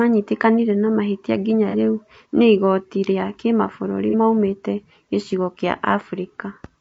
manyitĩkanire na mahĩtia nginya rĩu nĩ igooti rĩa Kimabũrũri maumĩte gĩcigo kĩa Abirika.